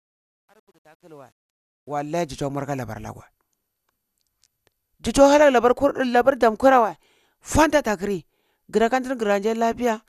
arpeh gata khul weh wallahi dzi tuweh mur aka labar ana ghe weh dzi tuweh hana geh labar damo kareh weh funta ata kira ri kara ka ndi gara